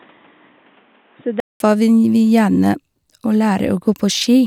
Så derfor vil vi gjerne å lære å gå på ski.